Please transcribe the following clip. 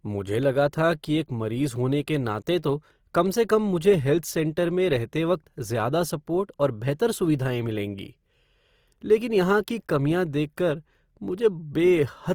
मुझे लगा था कि एक मरीज़ होने के नाते तो कम से कम मुझे हेल्थ सेंटर में रहते वक्त ज़्यादा सपोर्ट और बेहतर सुविधाएँ मिलेंगी, लेकिन यहाँ की कमियाँ देखकर मुझे बेहद